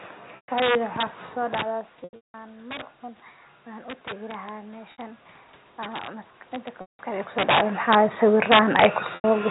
Maskaxdeyda waxaa kuso dacdhaa sithii an mar un utagi lahay meeshan, miida kalee maskaxdeyda kusodacdhee mxaa waye sawiiran eey ku sogashee